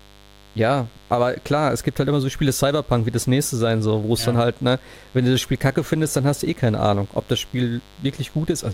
ja, aber klar, es gibt halt immer so Spiele Cyberpunk, wie das nächste sein soll, wo es ja. dann halt, ne, wenn du das Spiel kacke findest, dann hast du eh keine Ahnung, ob das Spiel wirklich gut ist, also